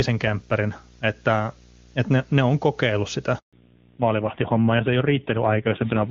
sen kämppärin, että, että ne, ne, on kokeillut sitä maalivahtihommaa ja se ei ole riittänyt aikaisempina